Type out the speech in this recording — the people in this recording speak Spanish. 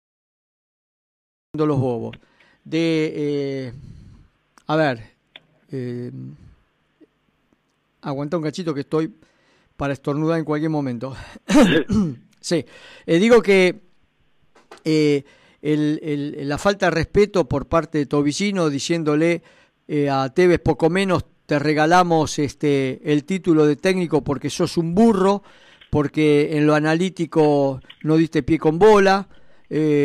haciendo los bobos. De, a ver, aguanta un cachito que estoy para estornudar en cualquier momento. sí, eh, digo que eh, la falta de respeto por parte de Tobicino diciéndole eh, a Tevez poco menos te regalamos este el título de técnico porque sos un burro, porque en lo analítico no diste pie con bola,